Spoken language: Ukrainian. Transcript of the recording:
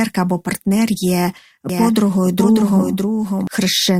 або партнер є подругою, другом, хрещеним